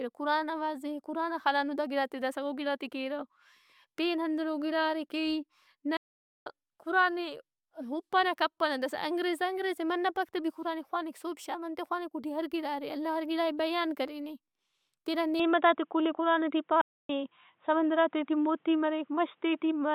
تا۔ قران آن واضح اے۔ قران آن خنانو داگِڑات ئے۔ داسا او گڑات ئے کیرہ۔ پین ہندنو گڑا ارے کیئی۔ نن قران ئے ہُپنہ کپنہ۔ داسا انگریز، انگریزاے۔ منپک تہ بھی قران ئے خوانک صحب شام۔ انئے خوانک؟ اوٹی ہر گڑا ارے۔ اللہ ہر گڑا ئے بیان کرینے۔ تینا نعمتات ئے کل ئے قران ئٹی پارینے۔ سمندرات ئے ٹی موتی مریک۔ مشت ئے ٹی